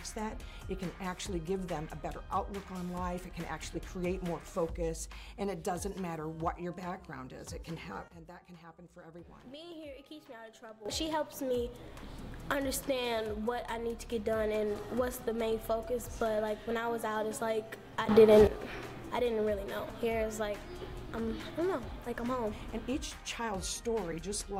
that. It can actually give them a better outlook on life. It can actually create create more focus, and it doesn't matter what your background is. It can happen, and that can happen for everyone. Being here, it keeps me out of trouble. She helps me understand what I need to get done and what's the main focus. But like when I was out, it's like I didn't, I didn't really know. Here it's like I'm, I don't know, like I'm home. And each child's story, just